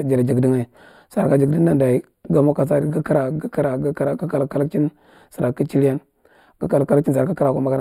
jada jagdanga sara kaja jagdang dan ga mwa kasada ga kara ga- kara ga kara, ga kalakchin sara kig chirian, ga kalakchin asaa kig kara akwa